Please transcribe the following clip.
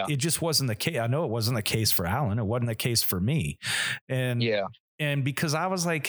it just wasn't the case. I know it wasn't the case for Allen. It wasn't the case for me. And yeah. and because I was like